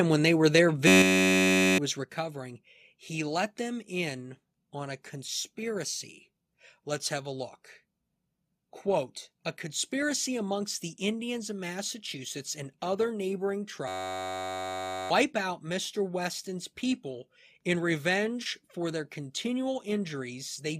when they were there visiting was recovering, he let them in on a conspiracy. Let's have a look. Quote, a conspiracy amongst the Indians of Massachusetts and other neighboring tribes wipe out Mr. Weston's people in revenge for their continual injuries they